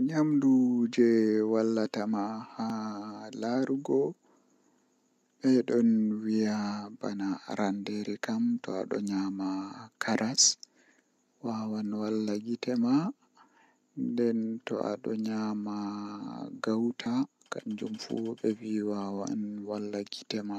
Deftere jei mi jangibabal do jei veli am masin kanjum woni qur'anu, Ngam kala ndse mi jangi dum pat midon nana beldum masin don sena mi masin ngam haalaaji allah on nden don wada mi wela mi haa nder bernde